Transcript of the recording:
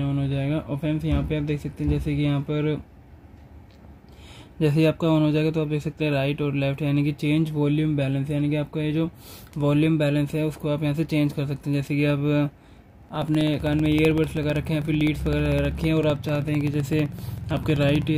on हो जाएगा और फ्रेंड्स यहाँ पर आप देख सकते हैं जैसे कि यहाँ पर जैसे ही आपका ऑन हो जाएगा तो आप देख सकते हैं राइट और लेफ्ट यानी कि चेंज वॉल्यूम बैलेंस यानी कि आपका ये जो वॉल्यूम बैलेंस है उसको आप यहाँ से चेंज कर सकते हैं जैसे कि आप आपने कान में ईयरबड्स लगा रखे हैं फिर लीड्स वगैरह लगा रखे हैं और आप चाहते हैं कि जैसे आपके राइट ईयर